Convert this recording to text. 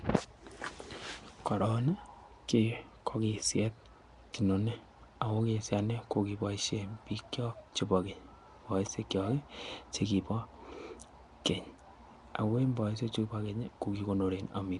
Koron nii kii ko kisyet inoni ako kisyani ko koboishen bik chok chekibo keny boishek chok kii chekibo keny ako en boishek chuu bo kenyi ko kokonoren